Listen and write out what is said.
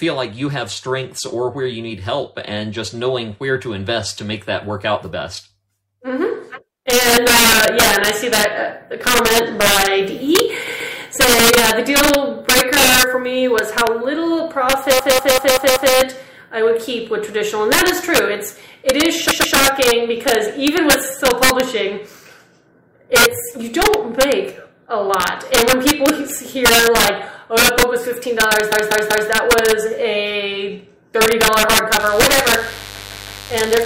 feel like you have strengths or where you need help, and just knowing where to invest to make that work out the best. Mm-hmm. And uh, yeah, and I see that uh, comment by DE saying uh, the deal breaker for me was how little profit I would keep with traditional, and that is true. It's it is shocking because even with still publishing, it's you don't make a lot. And when people hear like, oh, that book was $15, that was a $30 hardcover, whatever, and they're